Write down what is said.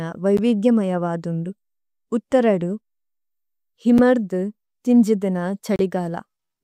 വൈവീദ്യമയവാദൂനു। ഉത്തരാഡു, ഹിമര്ദ, തിന്ജിദന, ചലിഗാല,